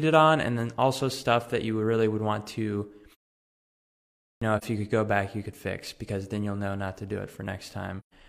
on, and then also stuff that you really would want to, know, if you could go back, you could fix because then you'll know not to do it for next time.